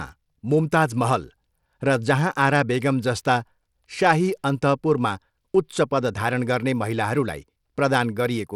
मुमताज महल र जहाँआरा बेगम जस्ता शाही अन्तःपुरमा उच्च पद धारण गर्ने महिलाहरूलाई प्रदान गरिएको